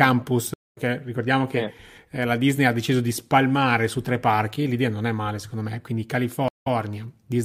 Campus, perché ricordiamo che eh, la Disney ha deciso di spalmare su tre parchi, l'idea non è male secondo me, quindi California,